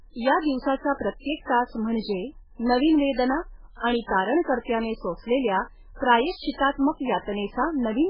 या दिवसाचा प्रत्येक तास म्हणजे नवीन वेदना आणि तारणकर्त्याने सोसलेल्या प्रायश्चितात्मक यातनेचा नवीन